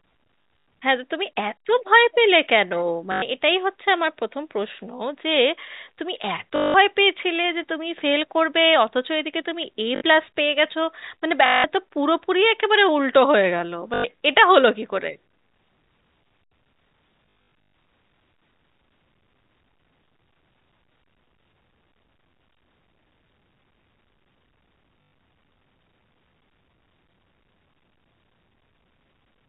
হ্যাঁ তো তুমি এত ভয় পেলে কেন এটাই হচ্ছে আমার প্রথম প্রশ্ন যে তুমি এত ভয় পেয়েছিলে যে তুমি ফেল করবে অথচ এদিকে তুমি এ প্লাস পেয়ে গেছো মানে ব্যাপারটা তো পুরোপুরি একেবারে উল্টো হয়ে গেল এটা হলো কি করে